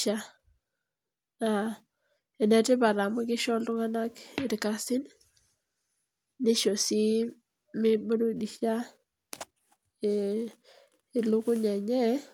naa enetipat amu kisho iltunganak irkasin nisho sii miburudisha ilukuny enye,